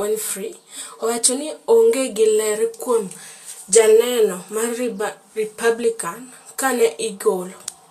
Winfrey owacho ni oonge gi ler kuom joneno ma Republican ka ne igolo.